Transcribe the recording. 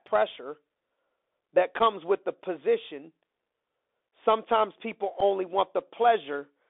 pressure that comes with the position. Sometimes people only want the pleasure